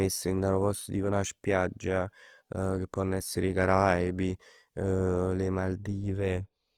jess tip 'a 'na spiaggia. Che ponn essere 'e Caraibi, le Maldive.